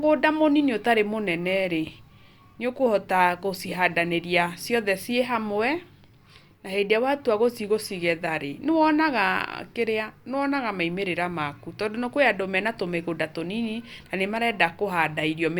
mũgũnda mũnini ũtarĩ mũnene rĩ, nĩ ũkũhota gũcihandanĩria ciothe ciĩhamwe, na hindĩ ĩrĩa watua nĩgũthiĩ gũcigetharĩ, nĩwonaga kĩrĩa, nĩwonaga maumĩrĩra maku. Tondũ kwĩna andũ mena tũmĩgũnda tũnini, na nĩmarenda kũhanda irio